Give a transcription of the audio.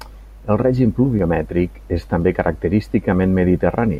El règim pluviomètric és també característicament mediterrani,